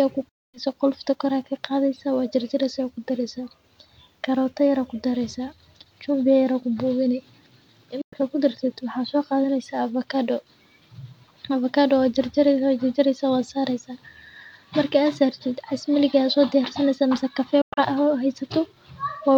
ku karinaysa qolofta kor aya qaadaysa waa jar jaraysa oo ku daraysa, carrot ayaa ku daraysa, chumvi yer ayaa ku buuganay. Markuu ku daro waxaan soo qaadanyahay avocado. Avocado ya jar jar jiraysa oo saaraystay. Markii aan sartay casmali gaasoo diyaarsanaya samso qaxwa waxa ahay hasto, oo